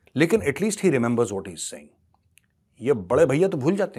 लेकिन at least he remembers what is saying ये बड़े भैया तो भूल जाते